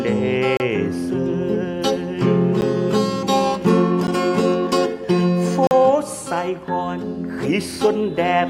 lề xưa phố sài gòn khi xuân đẹp